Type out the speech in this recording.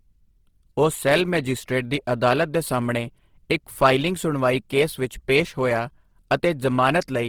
ਉਹ ਸੇਲ ਮੈਜਿਸਟ੍ਰੇਟਸ ਦੀ ਅਦਾਲਤ ਦੇ ਸਾਹਮਣੇ ਇੱਕ ਫਾਈਲਿੰਗ ਸੁਣਵਾਈ ਕੇਸ ਵਿੱਚ ਪੇਸ਼ ਹੋਇਆ ਅਤੇ ਜ਼ਮਾਨਤ ਲਈ